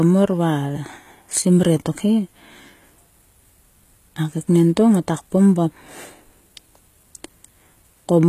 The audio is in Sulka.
mor va a simre. ttokhe a keknen to ngota kpom vop. Ko